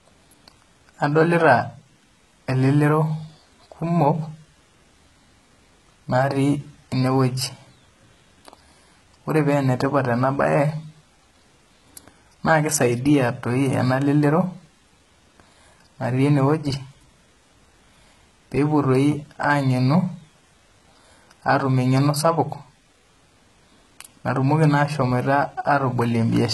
Adolita elelero kumok natii enewueji ore paa enetipat ena baye naa keisiadiia ena lelero nati ene wueji peetum eng'eno sapuk natumoki atabolie